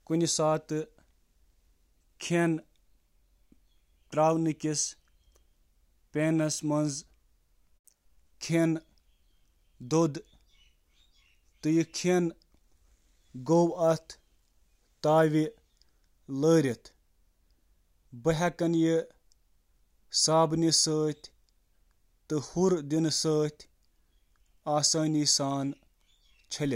ہُنٛد اکھ چھٹکہٕ شٲمِل کرنہٕ خٲطرٕ یُس دزمُت کھیٚن ڈھیلہٕ کرنس منٛز مدد